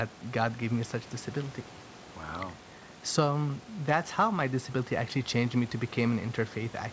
that God gave me such disability. Wow. So um, that's how my disability actually changed me to become an interfaith